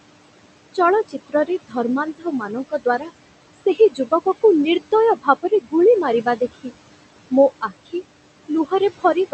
ଚଳଚ୍ଚିତ୍ରରେ ଧର୍ମାନ୍ଧମାନଙ୍କ ଦ୍ୱାରା ସେହି ଯୁବକକୁ ନିର୍ଦ୍ଦୟ ଭାବରେ ଗୁଳି ମାରିବା ଦେଖି ମୋ ଆଖି ଲୁହରେ ଭରିଗଲା